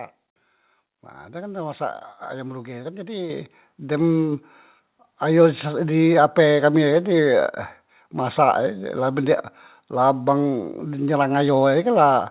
nah adang kan masak ayam bruge tu kan jadi dem ayo di se di ape kami tadi kan di masak la bedek la beng dah nyerang ayo tadi kan la